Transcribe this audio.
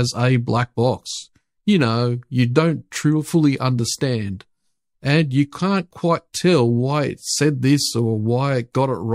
as a black box. You know, you don't truly understand, and you can't quite tell why it said this or why it got it